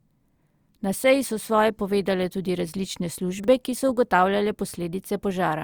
Na seji so svoje povedale tudi različne službe, ki so ugotavljale posledice požara.